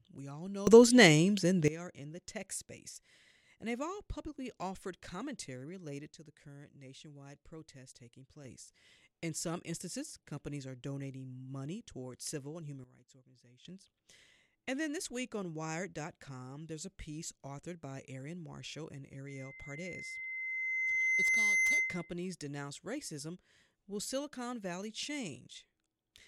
We all know those names, and they are in the tech space. And they've all publicly offered commentary related to the current nationwide protests taking place. In some instances, companies are donating money towards civil and human rights organizations. And then this week on Wired.com, there's a piece authored by Aarian Marshall and Arielle Pardes. It's called Tech Companies Denounce Racism Will Silicon Valley Change?